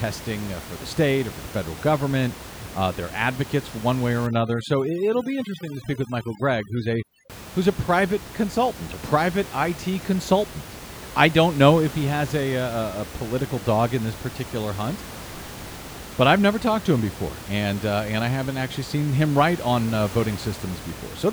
testing uh, for the state or for the federal government. Uh, they're advocates for one way or another. So it, will be interesting to speak with Michael Gregg, who's a who's a private consultant, a private IT consultant. I don't know if he has a, a, a political dog in this particular hunt, but I've never talked to him before, and uh, and I haven't actually seen him write on uh, voting systems before. So